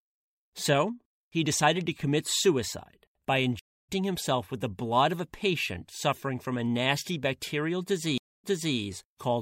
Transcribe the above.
So, he decided to commit suicide by injecting himself with the blood of a patient suffering from a nasty bacterial disease called